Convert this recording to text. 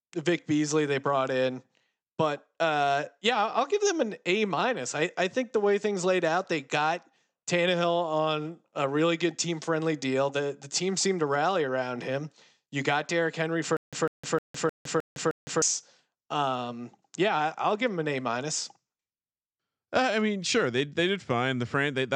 Vic Beasley they brought in. But uh, yeah, I'll give them an A minus. I, I think the way things laid out, they got Tannehill on a really good team friendly deal. The the team seemed to rally around him. You got Derrick Henry for price. Um, yeah, I'll give him an A minus. Uh, I mean, sure, they they did fine. The fran- they,